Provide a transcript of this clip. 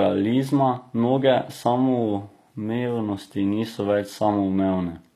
pluralizma mnoge samoumevnosti niso več samoumevne.